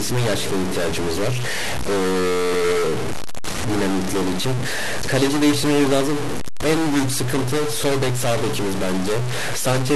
isme gerçekten ihtiyacımız var. Ee, dinamikleri için. Kaleci değiştirmemiz lazım. En büyük sıkıntı sol bek sağ bekimiz bence. Sanchez'le